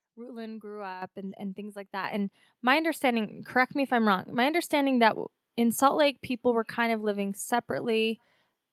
Rulon grew up and, and things like that. And my understanding, correct me if I'm wrong, my understanding that in Salt Lake, people were kind of living separately